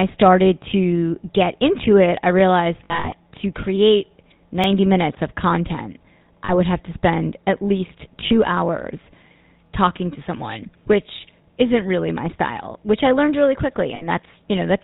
started to get into it, I realized that to create 90 minutes of content, I would have to spend at least two hours talking to someone, which isn't really my style, which I learned really quickly. And that's, you know, that's